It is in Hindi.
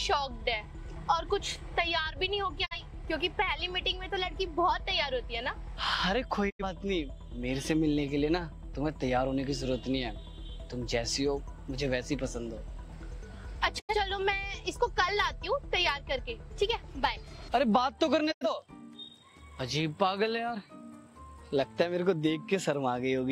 शॉक्ड है और कुछ तैयार भी नहीं होके आई क्योंकि पहली मीटिंग में तो लड़की बहुत तैयार होती है ना अरे कोई बात नहीं मेरे से मिलने के लिए ना तुम्हें तैयार होने की जरूरत नहीं है तुम जैसी हो मुझे वैसी पसंद हो अच्छा चलो मैं इसको कल लाती हूँ तैयार करके ठीक है बाय अरे बात तो करने अजीब पागल है यार लगता है मेरे को देख के शर्म आ गई होगी